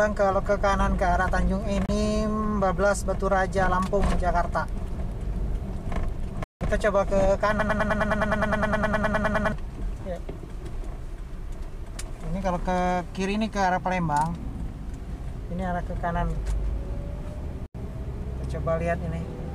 kalau ke kanan ke arah Tanjung ini Bablas Batu Raja Lampung Jakarta kita coba ke kanan hmm. ya. ini kalau ke kiri ini ke arah Palembang ini arah ke kanan kita coba lihat ini